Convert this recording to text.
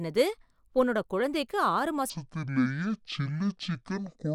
என்னது உன்னோட குழந்தைக்கு ஆறு மாசத்திலேயே சில்லி சிக்கன்